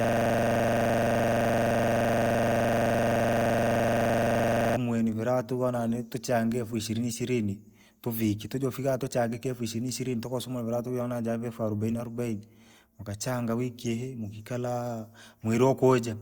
Mwachangire njuma yani viratu vanani tuchangiree elfu ishirini ishirini, tuvikee tojofikaa tuchange ishirini ishirini tukasamula viratu vyoviona vya elfu arobaini arobaini. Mkachanga wiki ihi mukikalaa, mweri waukujaa,